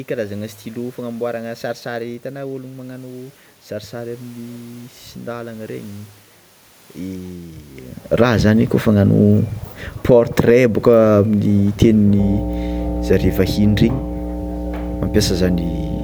karazana stylo fangamboaragna sarisary hitanao ôlo magnano sarisary amin'ny sisindalagna regny raha zany kôfa hagnano portrait bôka tian'i zareo vahiny regny mampiasa zany